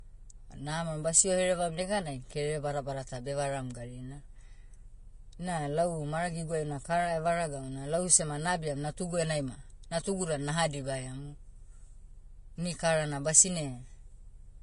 Naha maoroam basio herevam neganai kerere badabada ta bevaram garina. Na lau maragiguai una kara evara gauna lau ese ma nabiam natugu enai ma, natugu dan naha dibaiamu. Ni kara na basine-